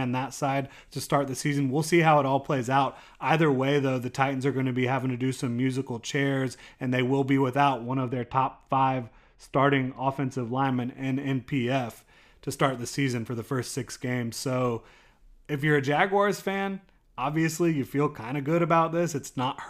that side to start the season? We'll see how it all plays out. Either way, though, the Titans are going to be having to do some musical chairs, and they will be without one of their top five starting offensive linemen in NPF to start the season for the first six games. So if you're a Jaguars fan, obviously you feel kind of good about this. It's not